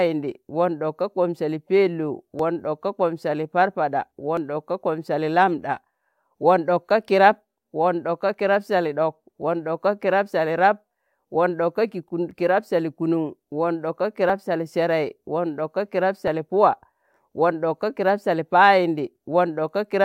Payindi, won ɗok ka kpom sali pelou, won ɗok ka kpom sali parpaɗa, won ɗok ka kpom sali lambɗa, won ɗok ka kirab, won ɗok ka kirab sali ɗok, won ɗok ka kirab sali rab, won ɗok ka- ki kirab sali kunuṇ, won ɗok ka kirab sali serei, won ɗok ka kirab sali Puwa, won ɗok ka kirab sali Payindi, won ɗok ka kirab